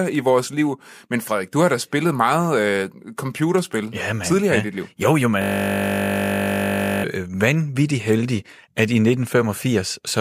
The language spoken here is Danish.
i vores liv, men Frederik, du har da spillet meget øh, computerspil ja, man, tidligere ja. i dit liv. Jo, jo, men øh, vanvittig heldig, at i 1985, så